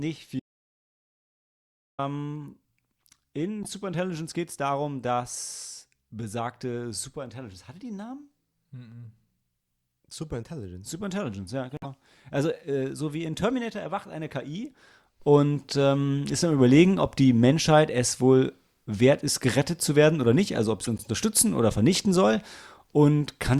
nicht viel Ähm, in Superintelligence geht es darum, dass besagte Superintelligence, hatte die einen Namen? Mm, -mm. Superintelligence. Superintelligence, ja, genau. Also, äh, so wie in Terminator erwacht eine KI und ähm, ist am Überlegen, ob die Menschheit es wohl wert ist, gerettet zu werden oder nicht, also ob sie uns unterstützen oder vernichten soll und kann